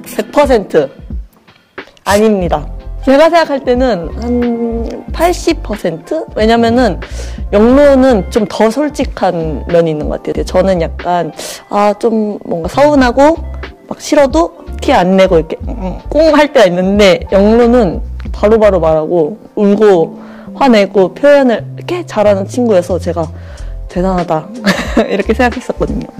100% 아닙니다. 제가 생각할 때는 한80% 왜냐면은 영로는 좀 더 솔직한 면이 있는 것 같아요. 저는 약간 아 좀 뭔가 서운하고 막 싫어도 티 안 내고 이렇게 꽁 할 때가 있는데 영로는 바로바로 바로 말하고 울고 화내고 표현을 꽤 잘하는 친구여서 제가 대단하다 이렇게 생각했었거든요.